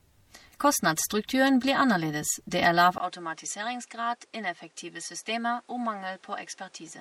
Kostnadsstrukturen blir annerledes, det er lav automatiseringsgrad, ineffektive systemer og mangel på ekspertise.